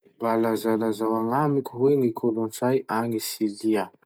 Mba lazalazao agnamiko hoe ny kolotsay agny Silia?